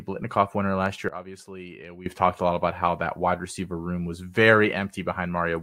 Biletnikoff winner last year. Obviously, we've talked a lot about how that wide receiver room was very empty behind Mario